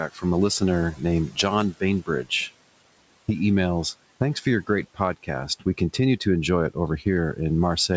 from a listener named John Bainbridge. He emails, Thanks for your great podcast. We continue to enjoy it over here in Marseille,